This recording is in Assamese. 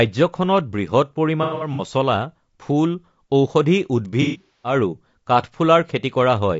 ৰাজ্যখনত বৃহৎ পৰিমাণৰ মচলা, ফুল, ঔষধি উদ্ভিদ আৰু কাঠফুলাৰ খেতি কৰা হয়।